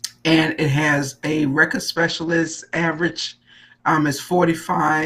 And it has a record specialist average um, is